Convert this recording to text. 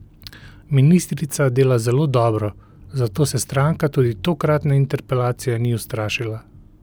Ministrica dela zelo dobro, zato se stranka tudi tokratne interpelacije ni ustrašila.